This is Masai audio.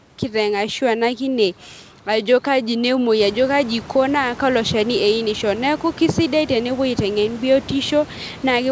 kiteng' ashu ena kine ajo kaji nemuoi ashu kaji iko naa kalo shani eyieu nisho neeku kesidai tenepuoi aiteng'en biotosho naa